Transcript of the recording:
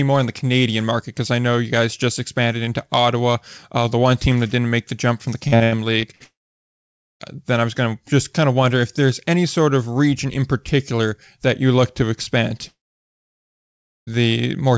more in the Canadian market because I know you guys just expanded into Ottawa, uh, the one team that didn't make the jump from the Can Am League. then I was going to just kind of wonder if there's any sort of region in particular that you look to expand to, the more